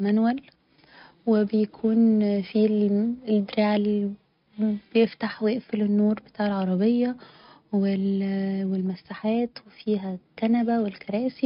مانوال و بيكون في الدراع اللي بيفتح و يقفل النور بتاع العربية و المساحات و فيها الكنبة و الكراسي